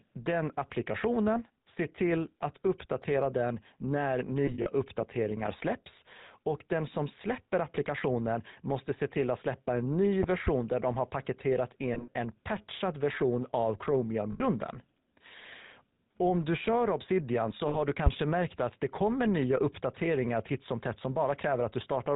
den applikationen se till att uppdatera den när nya uppdateringar släpps. Och den som släpper applikationen måste se till att släppa en ny version där de har paketerat in en patchad version av Chromium-grunden om du kör Obsidian så har du kanske märkt att det kommer nya uppdateringar titt som tätt som bara kräver att du startar